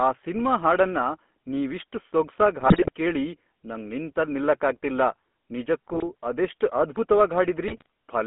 ಆ ಸಿನ್ಮಾ ಹಾಡನ್ನ ನೀವಿಷ್ಟ್ ಸೊಗ್ಸಾಗ್ ಹಾಡಿದ್ ಕೇಳಿ ನಂಗ್ ನಿಂತಲ್ ನಿಲ್ಲಕ್ಕಾಗ್ತಿಲ್ಲ, ನಿಜಕ್ಕೂ ಅದೆಷ್ಟ್ ಅದ್ಭುತ್ವಾಗ್ ಹಾಡಿದ್ರಿ, ಭಲೇ!